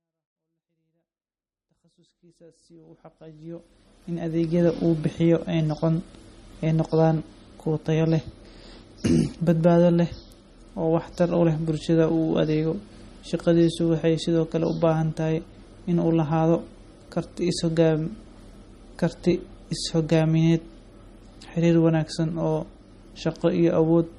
laxarira taqasuskisa si u xaqijiyo in adegyadu wu bixiyo ay noqdan kuwa taya badbada leh o tar uu leh bulshada u adego shaqadisu waxay sido kale ubahanyahay waxay tahay in u lahaado karti is hogamiya xeriri wanagsan o shaqa iyo awood